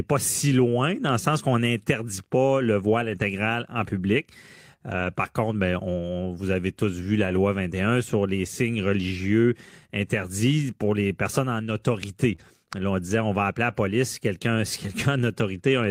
pas si loin dans le sens qu'on n'interdit pas le voile intégral en public. Euh, par contre, mais ben, on, vous avez tous vu la loi 21 sur les signes religieux interdits pour les personnes en autorité. Là, on disait, on va appeler la police quelqu'un, si quelqu'un en autorité a un